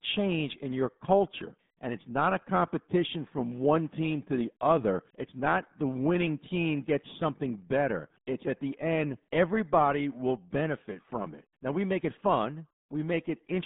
change in your culture. And it's not a competition from one team to the other. It's not the winning team gets something better. It's at the end, everybody will benefit from it. Now, we make it fun, we make it